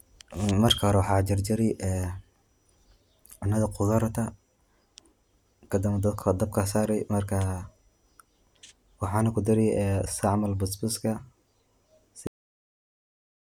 ee marka hore waxaa jarjari ee cunada qudarta kadamba dabka sari marka waxaana kudari sida camal basbaska si